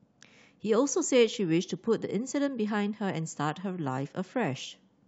he also said she wished to put incident behind her and start her life afresh